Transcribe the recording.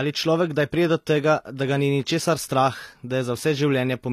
Ali človek kdaj pride do tega, da ga ni ničesar strah, da je za vse življenje